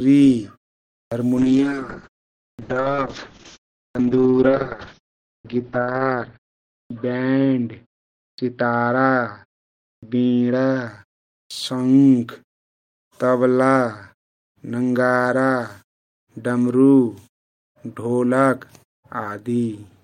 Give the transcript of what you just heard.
हरमुनियाँ, डफ, तन्दुरा, guitar, band, सितारा, बिणा, शंख, तबला, नङ्गारा, डमरु, ढोलक आदि